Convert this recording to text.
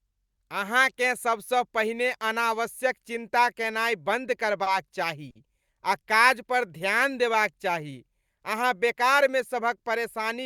अहाँकेँ सबसँ पहिने अनावश्यक चिंता कयनाय बंद करबाक चाही आ काज पर ध्यान देबाक चाही। अहाँ बेकारमे सभक परेशानी